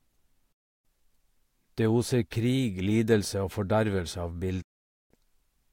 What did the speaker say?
Det oser krig, lidelse og fordervelse av bildet.